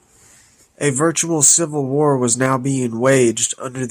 A virtual civil war was now being waged under the